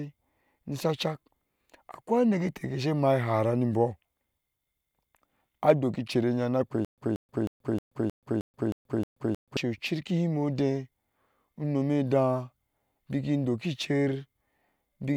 na sa chak akwai aŋekete shɛ̃ maa elhara nebɔɔ adɔɔke cher anen na kpɛ̃ nushe cherki imɛ̃ udɛ̃ unumidã beki